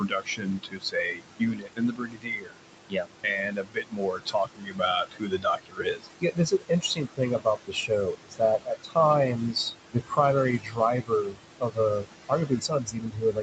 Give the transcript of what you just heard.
introduction to, say, Unit and the Brigadier yeah. And a bit more talking about who the doctor is. Yeah, there's an interesting thing about the show is that at times the primary driver of a arguably sometimes even to a, like to a